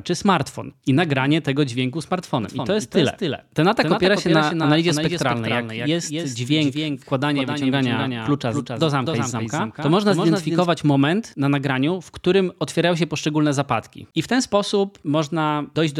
smartfon i nagranie tego dźwięku smartfonem. I to jest tyle. Ten atak opiera się na analizie spektralnej. Jak jest dźwięk wkładania i wyciągania klucza do zamka i z zamka, to można zidentyfikować moment na nagraniu, w którym otwierają się poszczególne zapadki. I w ten sposób można dojść do